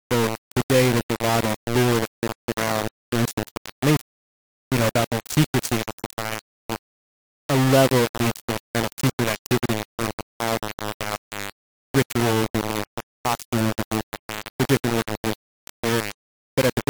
So today, there's a lot of lore that sort of surrounds, for instance, the Masons, you know, about the secrecy of the society, because there's a level at least of kind of secret activity in terms of how they go about their rituals and their these costumes and things like that. And for different organizations, that varied. But at the